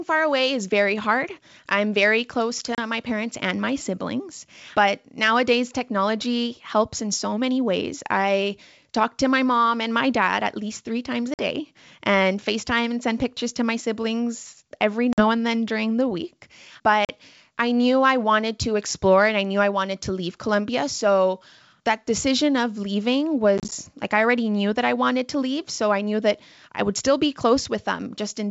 far away is very hard. I'm very close to my parents and my siblings, but nowadays technology helps in so many ways. I talk to my mom and my dad at least three times a day and FaceTime and send pictures to my siblings every now and then during the week. But I knew I wanted to explore and I knew I wanted to leave Colombia. So that decision of leaving was like I already knew that I wanted to leave. So I knew that I would still be close with them, just in